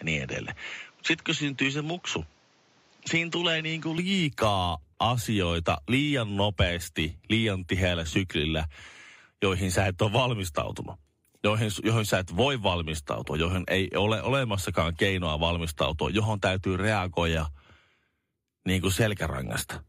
ja niin edelleen. Sitten kun syntyy se muksu, siinä tulee niin kuin liikaa asioita liian nopeasti, liian tiheällä syklillä, joihin sä et ole valmistautunut. Joihin, johon sä et voi valmistautua, joihin ei ole olemassakaan keinoa valmistautua, johon täytyy reagoida – niin kuin selkärangasta.